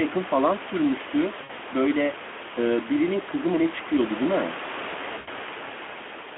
yakın falan sürmüştü. Böyle e, birinin kızı mı ne çıkıyordu değil mi?